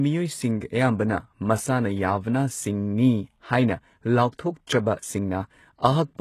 ꯃꯤꯑꯣꯏꯁꯤꯡ, ꯑꯌꯥꯝꯕꯅ ꯃꯁꯥꯅ ꯌꯥꯚꯥꯅꯥꯁꯤꯡꯅꯤ ꯍꯥꯏꯅ ꯂꯥꯎꯊꯣꯛꯆꯕꯁꯤꯡꯅ, ꯑꯍꯛꯄ